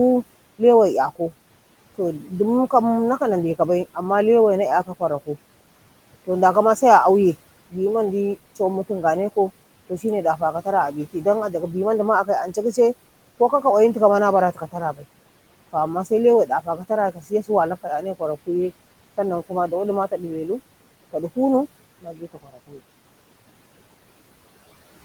lewai "yako tod dumunkam inakam nandek abai amma lewaina "yaka kwaraku ton ndakama se a auye bimandi cawanmu tingeneka to inine ɗafaka tara a biti don a jaga bi mandi ma akai ance kice kokaka qwayim tikama na baratika tarabai to amma se lewai ɗafaka taraka siyasu wabinka "yane kwarakuye sannan kuma da wadima taɗu belu taɗu kunu agitakwarakuyi